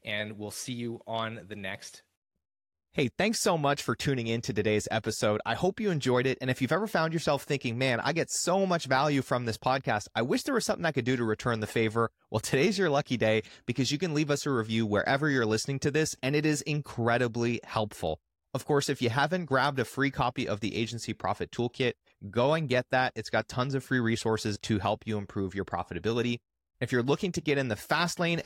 And we'll see you on the next Hey, thanks so much for tuning in to today's episode. I hope you enjoyed it. And if you've ever found yourself thinking, man, I get so much value from this podcast, I wish there was something I could do to return the favor. Well, today's your lucky day because you can leave us a review wherever you're listening to this, and it is incredibly helpful. Of course, if you haven't grabbed a free copy of the Agency Profit Toolkit, go and get that. It's got tons of free resources to help you improve your profitability. If you're looking to get in the fast lane